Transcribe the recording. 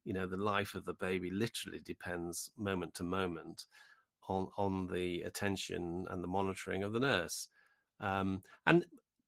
you know, the life of the baby literally depends moment to moment on, on the attention and the monitoring of the nurse. Um, and